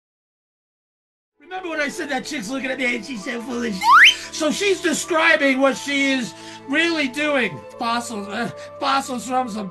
from a meal. Remember when I said that chick's looking at me and she said foolish? so she's describing what she is really doing. Fossils, uh, fossils from some